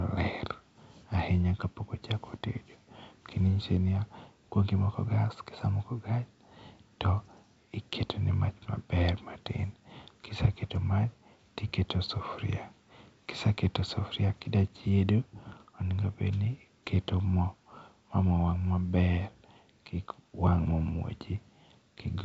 maler ahinya kapok ochako tedo kendo nyise ni kaok imoko gasv, sama imoko gas iketone mach maber matin, ka iseketo mach, iketo sufuria, kiseketo sufuria kidwa chiedo onego bed ni , iketo mo ma mo wang' maber kik wang' ma muoji magol